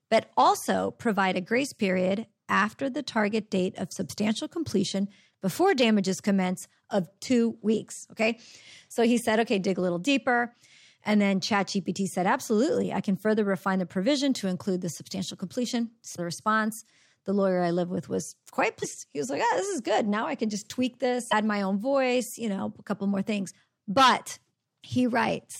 but also provide a grace period after the target date of substantial completion before damages commence of two weeks. Okay. So he said, okay, dig a little deeper. And then ChatGPT said, absolutely, I can further refine the provision to include the substantial completion, spits response. The lawyer I live with was quite pleased. He was like, oh, this is good. Now I can just tweak this, add my own voice, you know, a couple more things. But he writes,